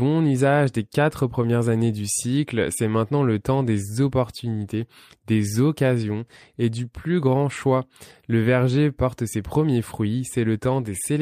bon usage des quatre premières années du cycle, c'est maintenant le temps des opportunités, des occasions et du plus grand choix. Le verger porte ses premiers fruits, c'est le temps des